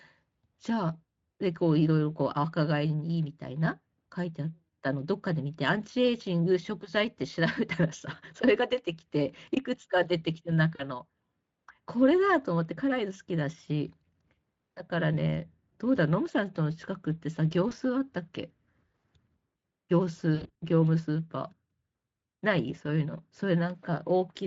じゃあ、で、こう、いろいろこう、若返りにいいみたいな、書いてあったの、どっかで見て、アンチエイジング食材って調べたらさ、それが出てきて、いくつか出てきて、中の、これだと思って、辛いの好きだし、だからね、どうだ、ノムさんとの近くってさ、業数あったっけ業数業務スーパー。ないそういうの。そういうなんか大きい